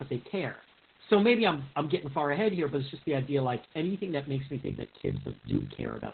but they care. So maybe I'm I'm getting far ahead here, but it's just the idea like anything that makes me think that kids like do care about